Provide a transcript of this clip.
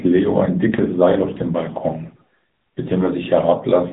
Leo ein dickes Seil auf dem Balkon, mit dem er sich herablassen